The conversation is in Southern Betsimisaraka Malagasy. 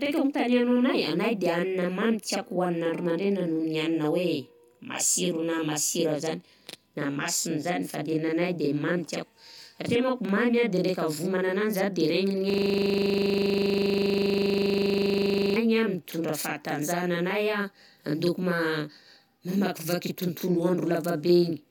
ndraika agnontanianao anahy, anahy de hanina mamy tiako hoanina andro mandraina noho ny hoe anina hoe masiro na masira zany na masigny zany, fa de nanahy de mamy tiako. Satria manko mamy an de ndraika avy homagna anazy an de regninahy igny an, mitondra fatanjahana anahy an, andaoko ma- mamakivaky tontolo andro lava be igny,